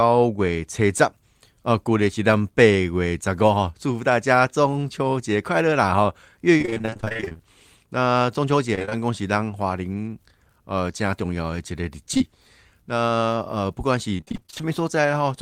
九月车十，啊，过嚟是咱八月十五号，祝福大家中秋节快乐啦哈，月圆人团圆。那中秋节咱恭喜咱华林，呃，加重要的一个日子。那呃，不管是第什么所在哈，